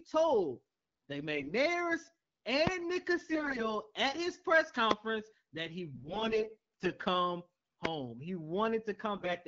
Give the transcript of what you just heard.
told they McNairs and Nick Caserio at his press conference that he wanted to come home. He wanted to come back